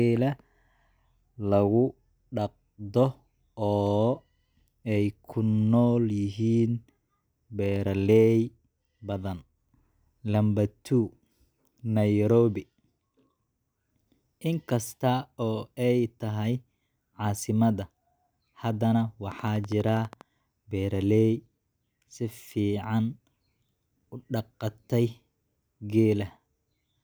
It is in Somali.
geela lagu dhaqdo oo ay ku nool yihiin beeraley badan. 2.Nairobi In kasta oo ay tahay caasimadda, haddana waxaa jira beeraley si fiican u dhaqaatay geela.